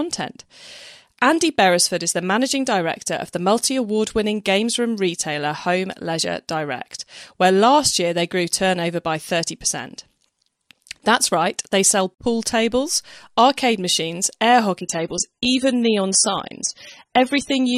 content. Andy Beresford is the managing director of the multi award winning games room retailer Home Leisure Direct, where last year they grew turnover by 30%. That's right, they sell pool tables, arcade machines, air hockey tables, even neon signs. Everything you